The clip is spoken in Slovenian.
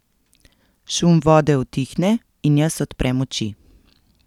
Šum vode utihne in jaz odprem oči.